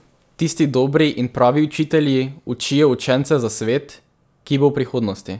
tisti dobri in pravi učitelji učijo učence za svet, ki bo v prihodnosti.